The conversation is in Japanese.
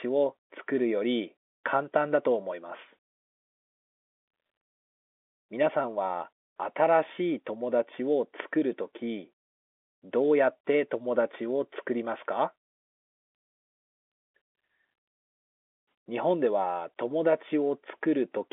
を作るより簡単だと思います。皆さんは新しい友達を作るとき、どうやって友達を作りますか日本では友達を作ると